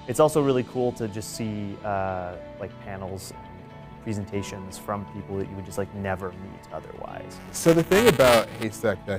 It's also really cool to just see uh, like panels presentations from people that you would just like never meet otherwise. So the thing about HASTAC that I